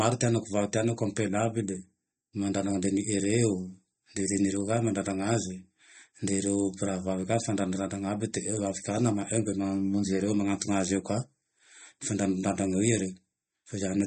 maro ty anako va ty anako ampela iaby, le mandrandrana e reny ereo. Le reniereo ka mandrandrana aze, le reo mpirahavavy ka mifandrandrandradran'aby. Dia avy ka nama eo mba mamonjy ereo mananton'azy eo ka. Mifandrandrandrandra'eo i ereo. zaho naho